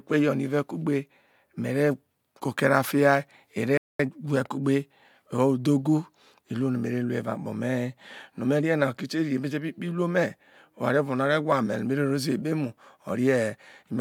kuo eyọnọ ive kagbe mere koko era fia ere giva kugbe odhogu iruo no me re lu evao akpo me ye no me rie na oke te rie nọ me be kpe iruo me oware ovo no me. gbe kpe mu orie he yo me